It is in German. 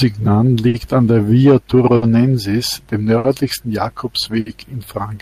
Lusignan liegt an der Via Turonensis, dem nördlichsten Jakobsweg in